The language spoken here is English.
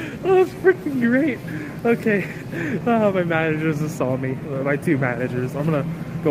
was oh, freaking great. Okay, uh, my managers just saw me. My two managers. I'm gonna go